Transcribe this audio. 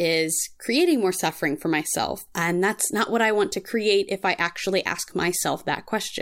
is creating more suffering for myself. And that's not what I want to create if I actually ask myself that question.